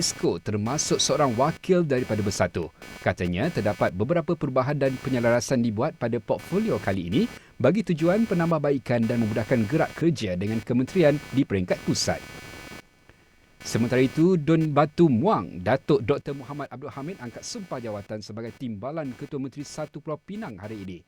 ESCO termasuk seorang wakil daripada Bersatu. Katanya, terdapat beberapa perubahan dan penyelarasan dibuat pada portfolio kali ini bagi tujuan penambahbaikan dan memudahkan gerak kerja dengan kementerian di peringkat pusat. Sementara itu, Dun Batu Muang, Datuk Dr. Muhammad Abdul Hamid angkat sumpah jawatan sebagai Timbalan Ketua Menteri Satu Pulau Pinang hari ini.